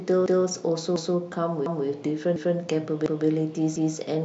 hospitals also come with different capabilities and